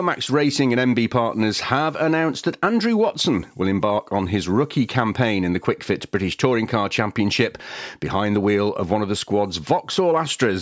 Maxed Racing and MB Partners have announced that Andrew Watson will embark on his rookie campaign in the Kwik Fit British Touring Car Championship behind the wheel of one of the squad's Vauxhall Astras